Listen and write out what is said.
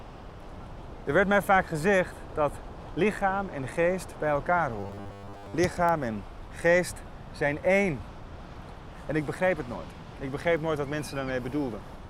Er werd mij vaak gezegd dat lichaam en geest bij elkaar horen. Lichaam en geest zijn één. En ik begreep het nooit. Ik begreep nooit wat mensen daarmee bedoelden.